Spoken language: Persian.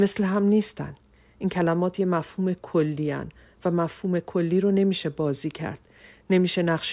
مثل هم نیستند. این کلمات یه مفهوم کلی هن و مفهوم کلی رو نمیشه بازی کرد. نمیشه نقشی